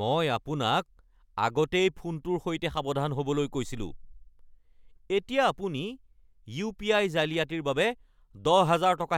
মই আপোনাক আগতেই ফোনটোৰ সৈতে সাৱধান হ'বলৈ কৈছিলো। এতিয়া আপুনি ইউপিআই জালিয়াতিৰ বাবে দহ হাজাৰ টকা